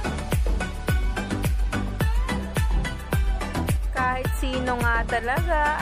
sino nga talaga